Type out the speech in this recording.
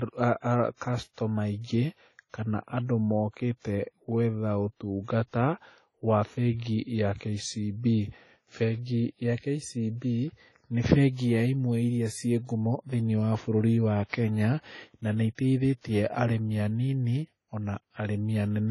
a customer aingĩ kana andũ mokĩte gwetha ũtungata wa bengi ya KCB. Bengi ya KCB, nĩ bengi ya imwe iria ciĩ ngumo thĩinĩ wa bũrũri wa Kenya na nĩiteithĩtie arĩmi anini, ona arĩmi anene,